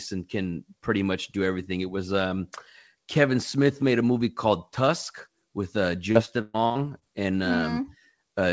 and can pretty much do everything. It was um, Kevin Smith made a movie called Tusk with uh, Justin Long and um,